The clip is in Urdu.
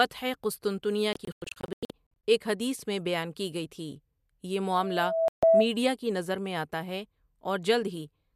فتح قسطنطنیہ کی خوشخبری ایک حدیث میں بیان کی گئی تھی یہ معاملہ میڈیا کی نظر میں آتا ہے اور جلد ہی